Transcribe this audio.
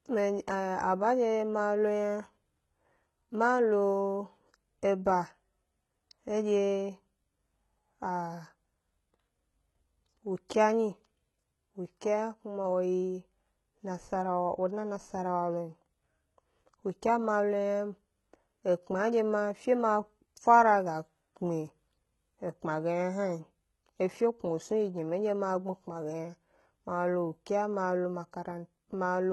Mi abandye ma lo yna, ma lo eba edye ukya nyi, ukya kuma wo yi nasarawa wo dna e nasarawa lo n, ukya ma lo yna ekpma ma fe ma fara ga gbmi ekpma ge yna hna n, efe kpmi snu yi yi gi mi edye ma gbmi kpma ge yna hna n, ma lo ukya ma lo makaran ma